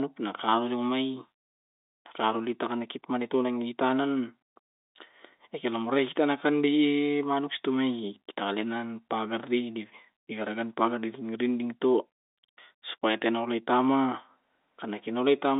nakalau jo mai nakaru tu ditangana ki mai itonengi itanen. Eki namorai ita na kandei manuk si tumai italenan pagari digaragang pagar di rinding to supaya tena naolai ntama. Karena ki te naulai ntama